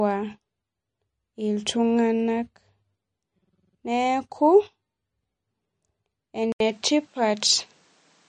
iltung'nak neeku enetipat